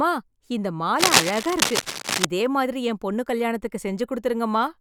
இந்த மால அழகா இருக்கு, இதே மாதிரி என் பொண்ணு கல்யாணத்துக்கு செஞ்சு கொடுத்துடுங்கம்மா.